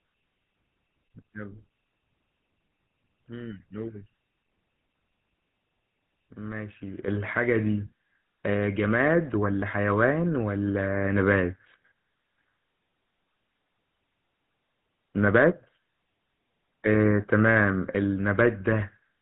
يلا مم، قول. ماشي الحاجة دي آه، جماد ولا حيوان ولا نبات نبات آه، تمام النبات ده